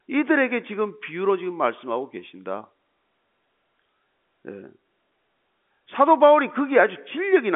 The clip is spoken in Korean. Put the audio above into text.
이들에게 지금 비유로 지금 말씀하고 계신다. 예. 사도 바울이 그게 아주 진력이